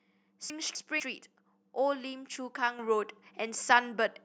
Spring Street Old Lim Chu Kang Road and Sunbird